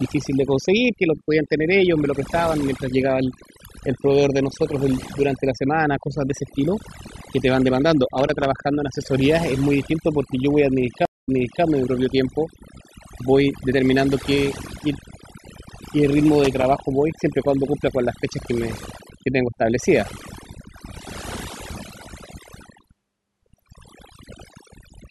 difícil de conseguir, que lo podían tener ellos, me lo prestaban mientras llegaba el, el proveedor de nosotros el- durante la semana, cosas de ese estilo que te van demandando. Ahora trabajando en asesorías es muy distinto porque yo voy administrando mi propio tiempo voy determinando qué, qué, qué ritmo de trabajo voy, siempre y cuando cumpla con las fechas que, me, que tengo establecidas.